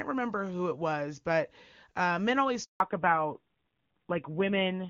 remember who it was, but uh, men always talk about like women